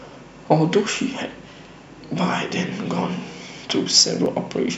although she had by then gone through several operations